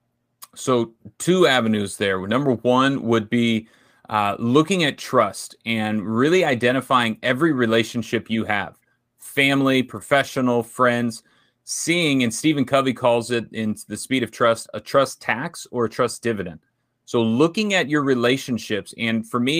So, two avenues there. Number one would be uh, looking at trust and really identifying every relationship you have family, professional, friends, seeing, and Stephen Covey calls it in The Speed of Trust, a trust tax or a trust dividend. So looking at your relationships, and for me,